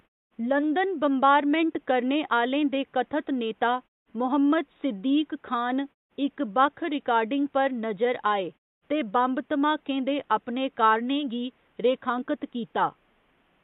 London bombardment करने आह्‌लें दे कथत नेता, मोहम्मद सिद्दीक खान, इक बक्ख रिकार्डिंग पर नजर आए ते बम्ब धमाकें दे अपने कारणें गी रेखांकत कीता।